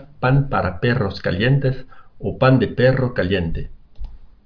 pan para perros calientes o pan de perro caliente.